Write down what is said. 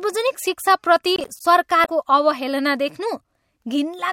सार्वजनिक शिक्षाप्रति सरकारको अवहेलना देख्नु